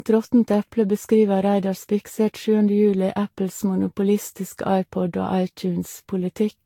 "Et råttent eple" beskriver Reidar Spigseth 7. juli Apples monopolistiske iPod- og iTunes-politikk.